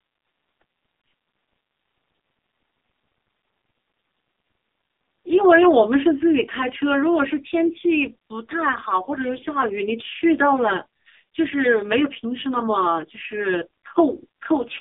因为我们是自己开车，如果是天气不太好，或者是下雨，你去到了，就是没有平时那么就是透透清